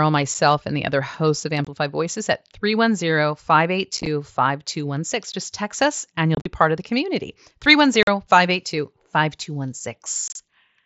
myself, and the other hosts of Amplify Voices at 310 582 5216. Just text us and you'll be part of the community. 310 582 5216.